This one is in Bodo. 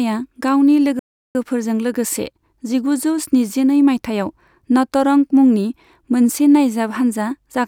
गावनि लोगोफोरजों लोगोसे जिगुजौ स्निजिनै मायथाइयाव नटरंग मुंनि मोनसे नायजाब हानजा